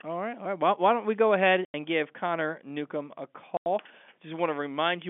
All right, all right. Well, why don't we go ahead and give Connor Newcomb a call? Just want to remind